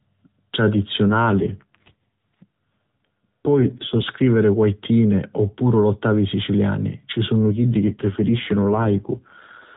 tradiunali. Poi si po scriviri quartini o puru 'n ottavi siciliani. Ci sunnu chiddi chi prifiriscinu l'Haiku,